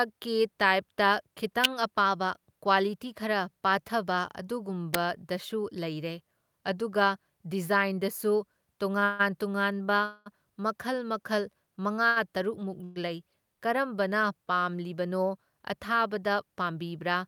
ꯁꯇ꯭ꯔꯛꯀꯤ ꯇꯥꯏꯞꯇ ꯈꯤꯠꯇꯪ ꯑꯄꯥꯕ ꯀ꯭ꯋꯥꯂꯤꯇꯤ ꯈꯔ ꯄꯥꯊꯕ ꯑꯗꯨꯒꯨꯝꯕꯗꯁꯨ ꯂꯩꯔꯦ, ꯑꯗꯨꯒ ꯗꯤꯖꯥꯏꯟꯗꯁꯨ ꯇꯣꯉꯥꯟ ꯇꯣꯉꯥꯟꯕ ꯃꯈꯜ ꯃꯈꯜ ꯃꯉꯥ ꯇꯔꯨꯛꯃꯨꯛ ꯂꯩ, ꯀꯔꯝꯕꯅ ꯄꯥꯝꯂꯤꯕꯅꯣ? ꯑꯊꯥꯕꯗ ꯄꯥꯝꯕꯤꯕ꯭ꯔꯥ